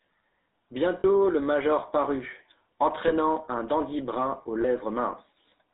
Bientôt le major parut, entraînant un dandy brun aux lèvres minces.